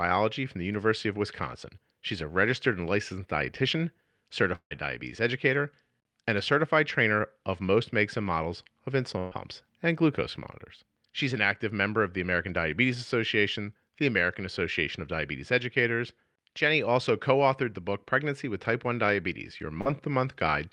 biology from the University of Wisconsin. She's a registered and licensed dietitian, certified diabetes educator, and a certified trainer of most makes and models of insulin pumps and glucose monitors. She's an active member of the American Diabetes Association, the American Association of Diabetes Educators, Jenny also co authored the book Pregnancy with Type 1 Diabetes Your Month to Month Guide